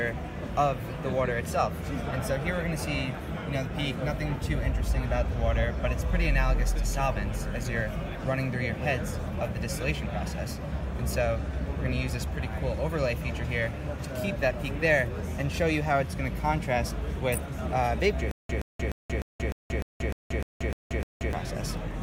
of the water itself. And so here we're going to see, you know, the peak, nothing too interesting about the water, but it's pretty analogous to solvents as you're running through your heads of the distillation process. And so we're going to use this pretty cool overlay feature here to keep that peak there and show you how it's going to contrast with uh, vape juice, process.